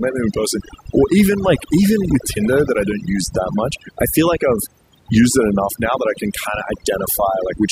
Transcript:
met them in person or even like even with Tinder that I don't use that much, I feel like I've used it enough now that I can kind of identify like which